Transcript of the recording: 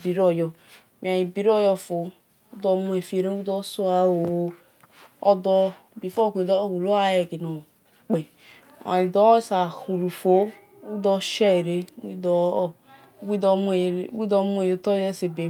biro yo fo udo mufue-ene odho sowa o. oo before okhue dho ichiena o- yan ghi bhe kpe uwi dhoghie he me uwi dho hor